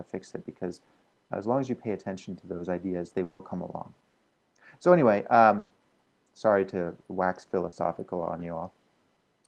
fix it because as long as you pay attention to those ideas, they come along. So anyway, um, sorry to wax philosophical on you all.